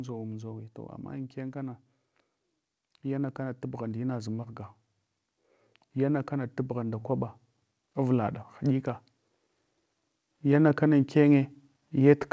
Ama anken kana yana kana tabgha indinaz mahga. Yanakana tabgha nda kwaɓa avlaɗa hiɗika yana kana ankenye,